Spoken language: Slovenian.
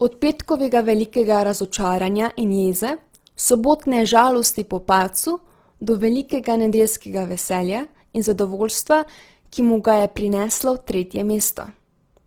Od petkovega velikega razočaranja in jeze, sobotne žalosti po padcu, do velikega nedeljskega veselja in zadovoljstva, ki mu ga je prineslo tretje mesto.